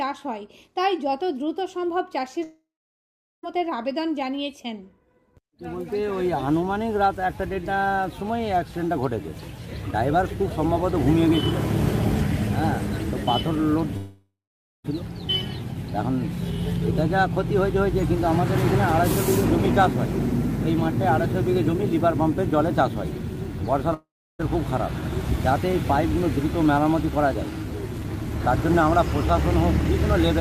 চাষ হয় তাই যত দ্রুত সম্ভব চাষিরা মেরামতের আবেদন জানিয়েছেন বলতে ওই আনুমানিক রাত একটা দেড়টার সময় অ্যাক্সিডেন্টটা ঘটেছে ড্রাইভার খুব সম্ভবত ঘুমিয়ে গেছিল হ্যাঁ তো পাথর লোড ছিল এখন এটা যা ক্ষতি হয়েছে হয়েছে কিন্তু আমাদের এখানে আড়াইশো বিঘে জমি চাষ হয় এই মাঠে আড়াইশো বিঘে জমি লিভার পাম্পের জলে চাষ হয় বর্ষার এবছর খুব খারাপ যাতে এই পাইপগুলো দ্রুত মেরামতি করা যায় তার জন্য আমরা প্রশাসন হোক যে কোনো লেভেলে